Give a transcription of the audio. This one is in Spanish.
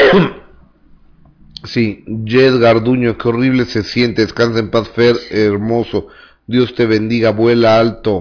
sí, Jess Garduño, qué horrible se siente, descansa en paz Fer, hermoso. Dios te bendiga, vuela alto.